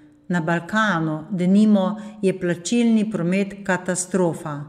Na Balkanu, denimo, je plačilni promet katastrofa.